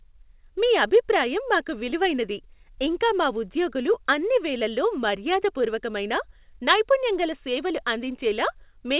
మీ అభిప్రాయం మాకు విలువైనది, ఇంకా మా ఉద్యోగులు అన్ని వేళల్లో మర్యాదపూర్వకమైన, నైపుణ్యంగల సేవలు అందించేలా